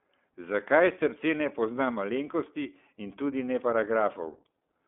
Zakaj srce ne pozna malenkosti in tudi ne paragrafov ...